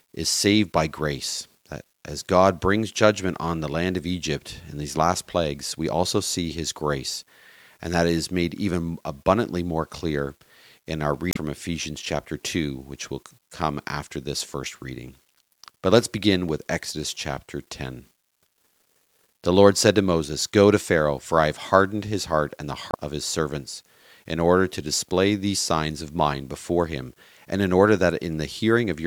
is saved by grace. As God brings judgment on the land of Egypt in these last plagues, we also see his grace. And that is made even abundantly more clear in our reading from Ephesians chapter 2, which will come after this first reading. But let's begin with Exodus chapter 10. The Lord said to Moses, Go to Pharaoh, for I have hardened his heart and the of his servants, in order to display these signs of mine before him, and in order that in the hearing of